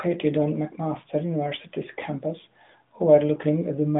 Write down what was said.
located on McMaster University's campus overlooking the